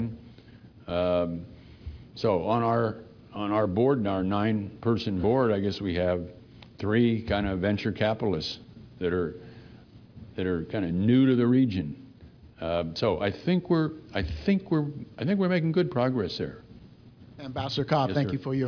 Um, so on our, on our board, our nine-person board, I guess we have three kind of venture capitalists that are, that are kind of new to the region. Uh, so I think we're I think we're I think we're making good progress there. Ambassador Cobb, yes, thank sir. you for your